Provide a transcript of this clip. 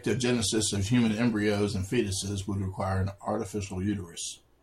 Ectogenesis of human embryos and fetuses would require an artificial uterus.